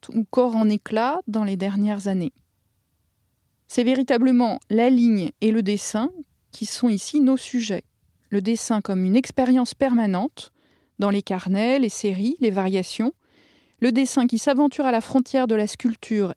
ou corps en éclat dans les dernières années. C'est véritablement la ligne et le dessin qui sont ici nos sujets. Le dessin comme une expérience permanente, dans les carnets, les séries, les variations, le dessin qui s'aventure à la frontière de la sculpture